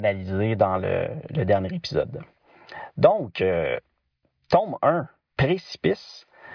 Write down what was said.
analysées dans le, dernier épisode. Donc, tome 1, Précipice.